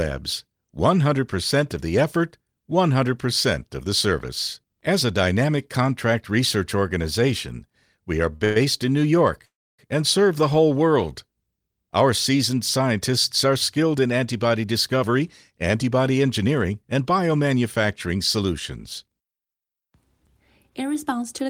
Biolabs 100% of the effort, 100% of the service. As a dynamic contract research organization, we are based in New York and serve the whole world. Our seasoned scientists are skilled in antibody discovery, antibody engineering, and biomanufacturing solutions. In response to the